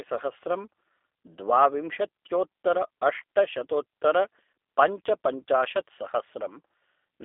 द्वाविंशत्योत्तर अष्टशतोत्तरपञ्चपञ्चाशत्सहस्रं